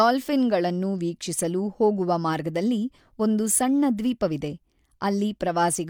ಡಾಲ್ಫಿನ್‌ಗಳನ್ನು ವೀಕ್ಷಿಸಲು ಹೋಗುವ ಮಾರ್ಗದಲ್ಲಿ ಒಂದು ಸಣ್ಣ ದ್ವೀಪವಿದೆ, ಅಲ್ಲಿ ಪ್ರವಾಸಿಗರು